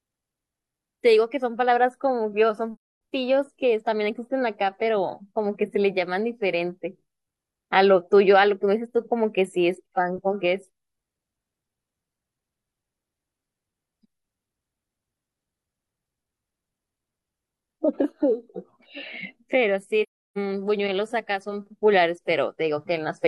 te digo que son palabras como yo, son platillos que también existen acá, pero como que se les llaman diferente. a lo tuyo, a lo que me dices tú, como que sí es pan con que es, pero sí un buñuelos acá son populares, pero te digo que en las